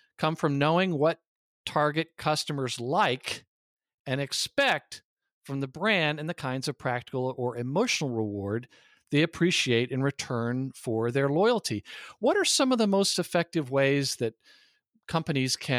come from knowing what target customers like and expect from the brand and the kinds of practical or emotional reward they appreciate in return for their loyalty. What are some of the most effective ways that companies